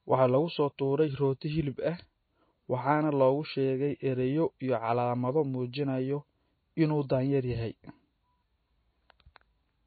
Waxaa lagu soo tuuray rooti hilib ah, waxaana loogu sheegay erayo iyo calaamado muujinaya inuu daanyeer yahay.